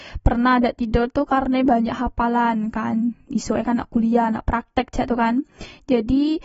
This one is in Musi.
pernah dak tido tu karne banyak hapalan kan gisuk e kan nak kuliah nak praktek cak tu kan jadi